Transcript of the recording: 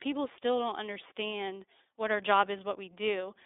people still don't understand what our job is, what we do.